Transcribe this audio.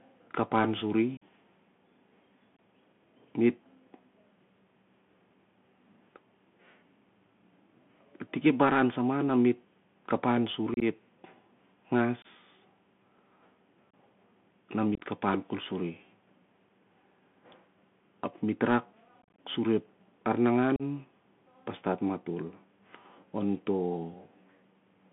ka- pan suri mit, itik ep baran sama na mit kapan suri mit, itik ep baran sama na mit kapan suri ep ngas na mit, kapan kol suri ap mit raksur ep arnangan pastat matol onto